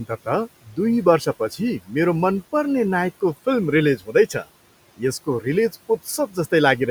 अन्ततः दुई वर्षपछि मेरो मनपर्ने नायकको फिल्म रिलिज हुँदैछ, यसको रिलिज उत्सव जस्तै